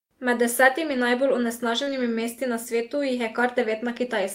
Med desetimi najbolj onesnaženimi mesti na svetu jih je kar devet na Kitajskem.